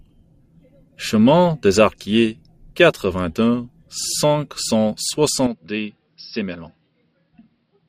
Chemin des Arquiés, quatre-vingt-un, cinq cent soixante-dix Sémalens